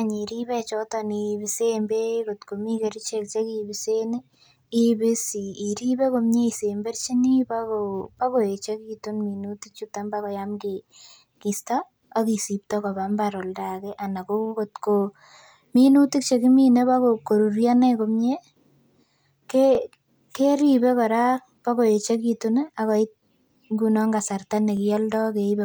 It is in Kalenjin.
irib beek choton ibisen beek kotkomii kerichek chekibisen ih, ibis iribe komie isemberchini bako bakoechekitun minutik chuton bakoyam kisto ak kisipto koba mbar oldage anan ko ngotko minutik chekimine bakoruryo inei komie, keribe kora bakoechekitun ih akoit ngunon kasarta nekioldoo keibe